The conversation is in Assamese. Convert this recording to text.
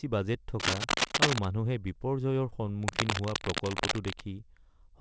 বাজেট থকা আৰু মানুহে বিপৰ্যয়ৰ সন্মুখীন হোৱা প্ৰকল্পটো দেখি